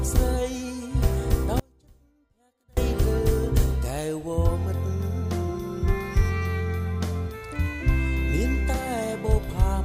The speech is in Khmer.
ស្រីដោ